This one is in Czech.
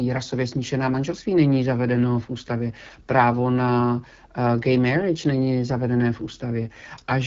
rasově smíšená manželství není zavedeno v ústavě. Právo na uh, gay marriage není zavedené v ústavě. A